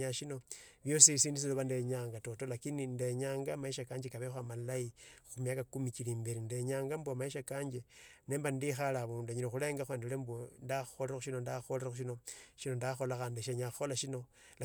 shino biosi bia ndanyanga toto lakini ndanyango amaisha kanja khabaho amalahi khumiaki kumi chilimbeli. Ndenyanga mbwa mumaisha kanje nemba ndikhare bonde ndolanga nandikhorekho shino ndakhorekho shino shino ndakholekha kandi shenyakholekha shino,